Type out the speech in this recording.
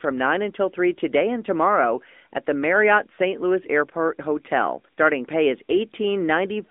from 9 until 3 today and tomorrow at the Marriott St. Louis Airport Hotel. Starting pay is $18.94